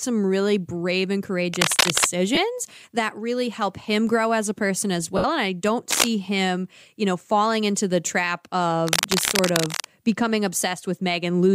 some really brave and courageous decisions that really help him grow as a person as well. And I don't see him, you know, falling into the trap of just sort of becoming obsessed with Meg and